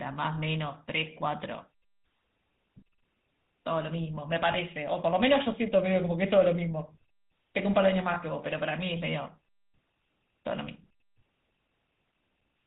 más, menos, 3 4 todo lo mismo, me parece. O por lo menos yo siento medio como que es todo lo mismo. Tengo un par de años más que vos, pero para mí es medio todo lo mismo.